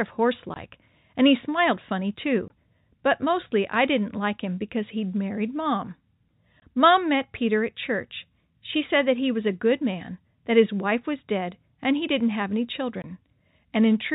of horse like, and he smiled funny too. But mostly I didn't like him because he'd married Mom. Mom met Peter at church. She said that he was a good man, that his wife was dead, and he didn't have any children. And in